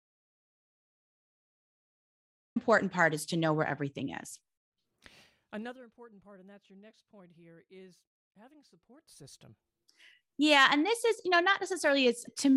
move important part is to know where everything is. Another important part, and that's your next point here, is having a support system. Yeah, and this is, you know, not necessarily it's to